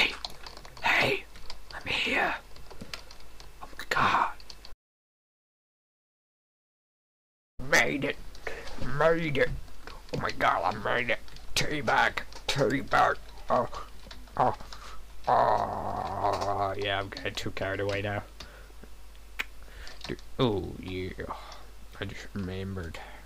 Made it. Made it. Oh my god, I made it. Teabag. Teabag. Oh. Oh. Oh. Yeah, I'm getting too carried away now. Oh, yeah. I just remembered.